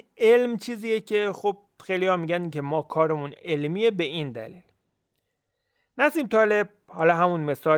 علم چیزیه که خب خیلی ها میگن که ما کارمون علمیه به این دلیل نسیم طالب حالا همون مثال